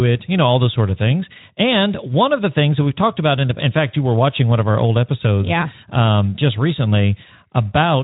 it, you know, all those sort of things. And one of the things that we've talked about in the, in fact, you were watching one of our old episodes yeah. um, just recently about